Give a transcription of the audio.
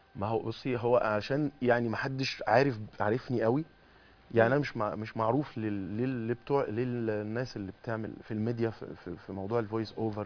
ما هو بصي هو عشان يعني ما حدش عارف عارفني قوي يعني انا مش مع مش معروف للبتوع للناس اللي بتعمل في الميديا في, في, في موضوع الفويس اوفر